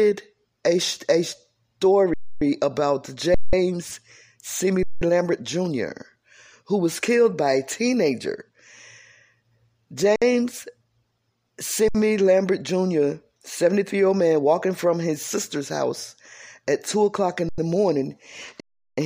a, a story about James Simi Lambert Jr., who was killed by a teenager. James Simi Lambert Jr., 73 year old man, walking from his sister's house at two o'clock in the morning and